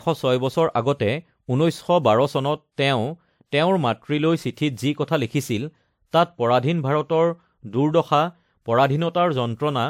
১০৬ বছৰ আগতে ১৯১২ চনত তেওঁ তেওঁৰ মাতৃলৈ চিঠিত যি কথা লিখিছিল, তাত পৰাধীন ভাৰতৰ দুৰ্দশা, পৰাধীনতাৰ যন্ত্ৰণা